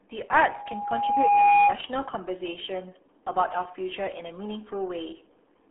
the arts can contribute to the national conversation about our future in a meaningful way